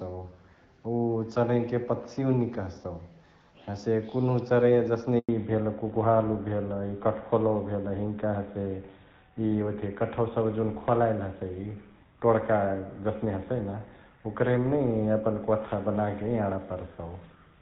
,उ चराइया के चैं पत्सिउनी कहसउ । हसे कुन्हु चारइया जसने इअ भेल कुकुहालु भेल्, काठखोलवा भेल हिन्का हसे इ ओथिया काठवा सभ जुन खोलईली हसई, तोड्का जसने हसै न ओकरहिमा नै यापन कोंवाथा बनाके याँणा पारसउ